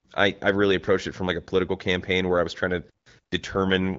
I, I really approached it from like a political campaign where I was trying to determine